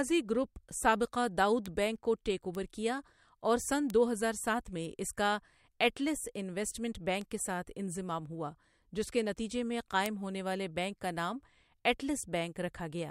Group سابقہ Dawood bank کو take over کیا اور سن دو ہزار سات میں اس کا ایٹلس انویسٹمنٹ بینک کے ساتھ انضمام ہوا جس کے نتیجے میں قائم ہونے والے بینک کا نام ایٹلس بینک رکھا گیا ۔